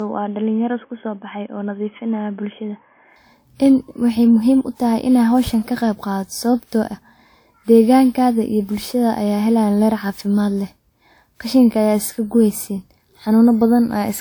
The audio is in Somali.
wa dalinyaro iskusobexe oo nadifinayo bulshada wexey muhiim utahay inn kaqeyb qadato sawabto ah degankada iyo bulshada aya helayo heer cafimad eeh qashinka ayad iskaguweysin oo daan ayad